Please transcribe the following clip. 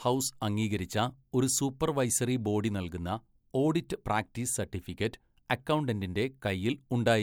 House അംഗീകരിച്ച ഒരു supervisory body നൽകുന്ന ഓഡിറ്റ് പ്രാക്ടീസ് സർട്ടിഫിക്കറ്റ് അക്കൗണ്ടന്റിൻ്റെ കയ്യിൽ ഉണ്ടായിരിക്കണം.